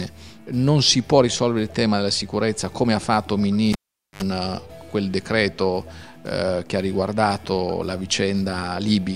Non si può risolvere il tema della sicurezza come ha fatto Minniti eh, quel decreto che ha riguardato la vicenda libica